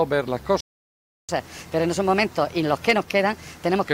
ver las cosas, pero en esos momentos y en los que nos quedan tenemos que